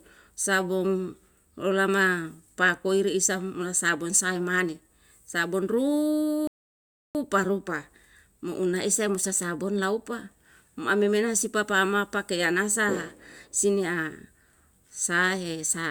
sabon olama pakoi reisa sabon sae mane sabon rupa rupa mo una isa mo sa sabon lau pa mo ambe mena si papa ama pakean na sa sinia sahe sa